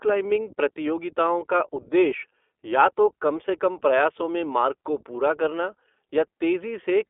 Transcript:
climbing प्रतियोगिताओं का उद्देश्य या तो कम से कम प्रयासों में मार्ग को पूरा करना या तेजी से